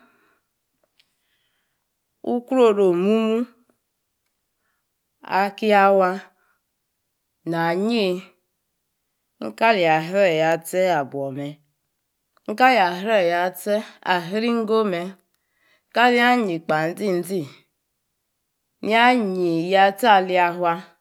ukrouor oru omumu. Akiyi naa yii ni kə leyi aba jsri yatse abuor me ka le yi a sra yatse asringo me ka leyi an yi inkpanzi yaa anyi yatse ali yafua